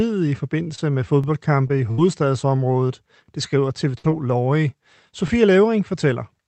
i forbindelse med fodboldkampe i hovedstadsområdet. Det skriver TV2 Løje. Sofie Levering fortæller.